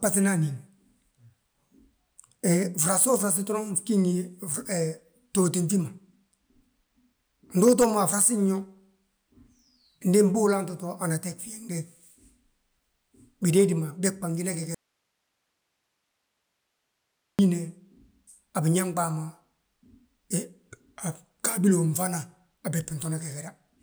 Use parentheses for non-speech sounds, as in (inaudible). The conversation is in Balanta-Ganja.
ɓaŧina anín, he fraso frasa doroŋ fgí ngi, hee ftooti fi ma. Ndu utoo mo a frasin yo, ndi mbii ulaanti to hana ateeg fyeeŋde, bidéedi ma bégbà ngina geged binñinñine, a biñaŋm bàa ma, (hesitation) bgaabilo mfana a beebi bintoona gegeda.